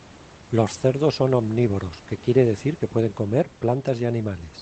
Los cerdos son omnívoros, que quiere decir que pueden comer plantas y animales.